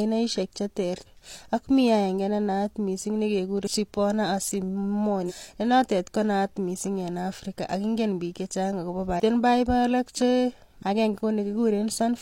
ainaisiek chechang, cheterter. Ak mii aengee nenaat missing nekekuurren Tripona azimony nenotet konaat missing en Afrika. Ak ingen biik chechang akobo Miten papi alak chemiten i,agenge ko nekikuren